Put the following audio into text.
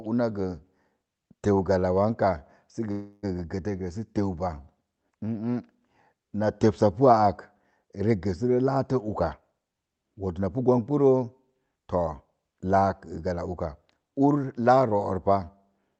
bən teu galla wanka gə sə teu pa. Na teusa pu a ak rek ak latə uka wudúú na pu gumbə ko to laak uka, ur láá zoor pa